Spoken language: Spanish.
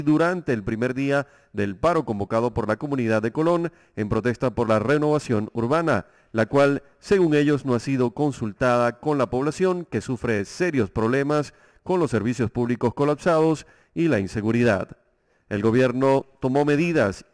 durante el primer día del paro convocado por la comunidad de Colón en protesta por la renovación urbana, la cual, según ellos, no ha sido consultada con la población que sufre serios problemas con los servicios públicos colapsados y la inseguridad. El gobierno tomó medidas